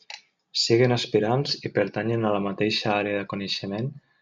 Siguen aspirants i pertanyen a la mateixa àrea de coneixement